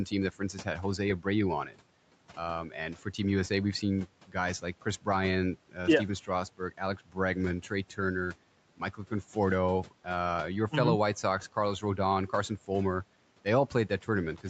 team that, for instance, had Jose Abreu on it. Um, and for Team USA, we've seen guys like Kris Bryant, uh, yeah. Stephen Strasburg, Alex Bregman, Trea Turner, Michael Conforto, uh, your fellow mm-hmm. White Sox, Carlos Rodon, Carson Fulmer. They all played that tournament because